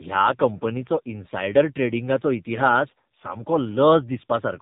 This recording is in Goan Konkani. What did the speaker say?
ह्या कंपनीचो इनसाईडर ट्रेडींगाचो इतिहास सामको लज दिसपासारको.